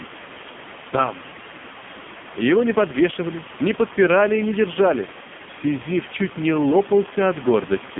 Сам. Его не подвешивали, не подпирали и не держали. Сизиф чуть не лопался от гордости.